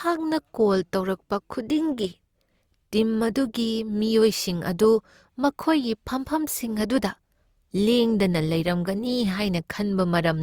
ꯃꯍꯥꯛꯅ ꯀꯣꯜ ꯇꯧꯔꯛꯄ ꯈꯨꯗꯤꯡꯒꯤ ꯇꯤꯝ ꯑꯗꯨꯒꯤ ꯃꯤꯑꯣꯏꯁꯤꯡ ꯑꯗꯨ ꯃꯈꯣꯏꯒꯤ ꯐꯝꯐꯝꯁꯤꯡ ꯑꯗꯨꯗ ꯂꯦꯡꯗꯅ ꯂꯩꯔꯝꯒꯅꯤ ꯍꯥꯏꯅ ꯈꯟꯕ ꯃꯔꯝꯅ